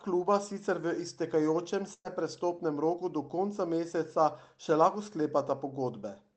kluba sicer v iztekajočem se prestopnem roku do konca meseca še lahko sklepata pogodbe.